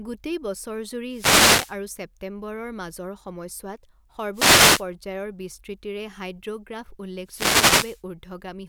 গোটেই বছৰজুৰি, জুলাই আৰু ছেপ্টেম্বৰৰ মাজৰ সময়ছোৱাত সৰ্বোচ্চ পৰ্যায়ৰ বিস্তৃতিৰে হাইড্ৰ'গ্ৰাফ উল্লেখযোগ্যভাৱে উৰ্দ্ধগামী